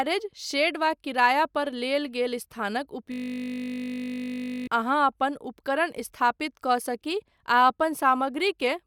garage, shed वा किराया पर लेल गेल स्थानक उपयोग अहाँ अपन उपकरण स्थापित कऽ सकी आ अपन सामग्रीकेँ